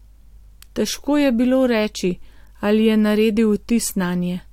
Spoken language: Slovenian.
Težko je bilo reči, ali je naredil vtis nanje.